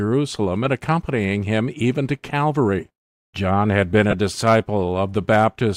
Jerusalem and accompanying him even to Calvary. John had been a disciple of the Baptist